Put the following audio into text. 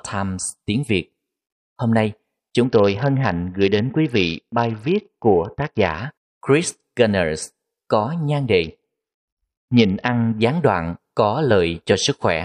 Times tiếng Việt. Hôm nay, chúng tôi hân hạnh gửi đến quý vị bài viết của tác giả Chris Gunners có nhan đề Nhịn ăn gián đoạn có lợi cho sức khỏe.